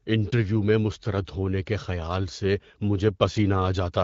interview میں مسترد ہونے کے خیال سے مجھے پسینہ آ جاتا